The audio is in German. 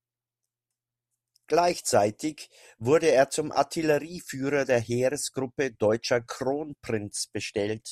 Gleichzeitig wurde er zum Artillerieführer der Heeresgruppe Deutscher Kronprinz bestellt.